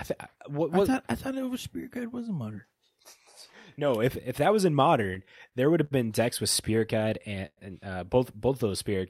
th- what, uh, what, I thought I thought Elvish Spirit Guide was in modern. no, if if that was in modern, there would have been decks with Spirit Guide and, uh, both both those Spirit